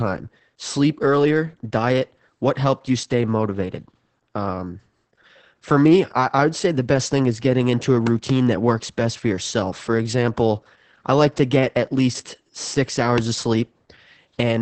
time? Sleep earlier, diet. What helped you stay motivated? Um, for me, I, I would say the best thing is getting into a routine that works best for yourself. For example, I like to get at least six hours of sleep. And